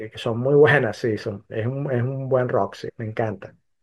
que que son muy buenas, sí. Son, es un, es un buen rock, sí. Me encanta.